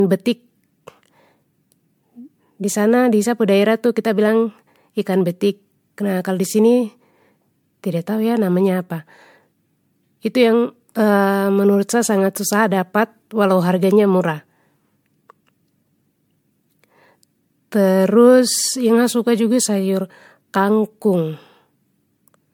betik. Disana di sa pu daerah tu kita bilang ikan betik nah kalo disini tida tahu ya namanya apa. Itu yang menurut sa sangat susah dapat walau harganya murah. Terus yang a suka juga sayur kangkung,